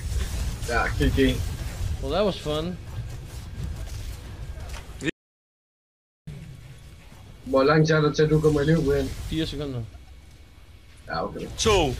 ja, game. Well, that was fun. Vi er Hvor lang tid er der til, sekunder. Ja, okay. 2,